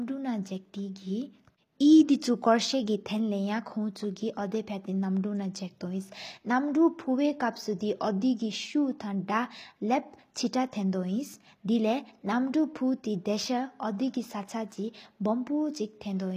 ཡེ་དི་ཆུ་སྐོར་ས་གི་ཐེན་ལོ་ཡང། ཀོང་དི་ཆུ་གི་ཨོ་དེ་པ་ཐེ་གི་ནམ་དུ་ན་ཟག་ཏོ་ཨིན། ནམ་དུ་ཕུ་བའི་ཀ་བསོ་ཨོ་དི་ཀི་སུག་ཐང་ད། ལབ་ཆི་ཏག་ཐེན་དོ་ཨིན་དེ་ལེ་ནམ་དུ་ཕུ་ཏེ་དེ་དོ། ཨོ་དེ་གི་ས་ཆ་བོམ་པོ་ཆིག་ཐན་དོ་ཨིནས།